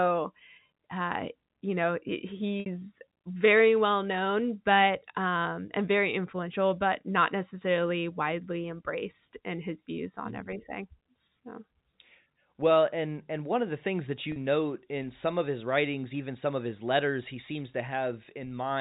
uh, you know, he's very well known but um, and very influential but not necessarily widely embraced in his views on mm-hmm. everything so well, and and one of the things that you note in some of his writings, even some of his letters, he seems to have in